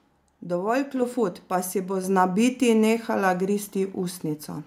Dovolj klofut, pa si bo znabiti nehala gristi ustnico.